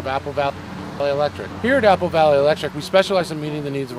of Apple Valley Electric. Here at Apple Valley Electric, we specialize in meeting the needs of